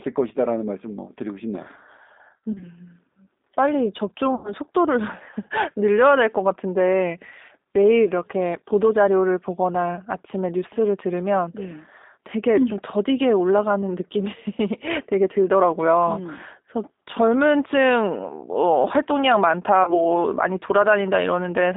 있을 것이다라는 말씀 뭐 드리고 싶네요. 음, 빨리 접종을 속도를 늘려야 될 것 같은데 매일 이렇게 보도 자료를 보거나 아침에 뉴스를 들으면 네. 되게 음. 좀 더디게 올라가는 느낌이 되게 들더라고요. 음. 그래서 젊은 층, 뭐, 활동량 많다, 뭐, 많이 돌아다닌다 이러는데